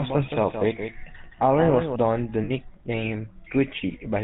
a Boston Celtic, Allen was donned the nickname "Gucci" by